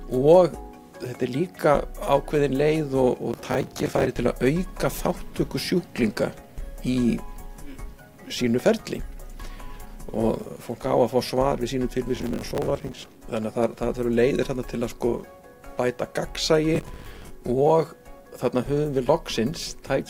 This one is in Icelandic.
og þetta er líka ákveðin leið og, og tækifæri til að auka þáttöku sjúklinga í sínu ferli og fólk á að fá svar við sínum tilvísum inn á sólarhengs þannig að það eru leiðir þarna til að sko bæta gagsægi og þarna höfum við loksins